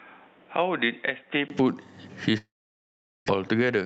how would did S T put his altogether